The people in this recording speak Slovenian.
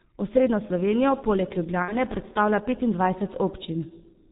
Osrednjo Slovenijo poleg Ljubljane predstavlja petindvajset občin.